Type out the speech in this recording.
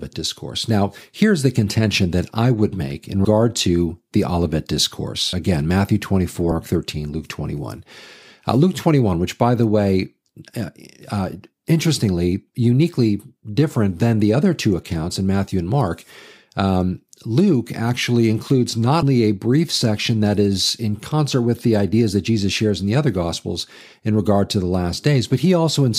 Discourse. Now, here's the contention that I would make in regard to the Olivet Discourse. Again, Matthew 24, Mark 13, Luke 21. Uh, Luke 21, which by the way, uh, uh, interestingly, uniquely different than the other two accounts in Matthew and Mark. Um, Luke actually includes not only a brief section that is in concert with the ideas that Jesus shares in the other Gospels in regard to the last days, but he also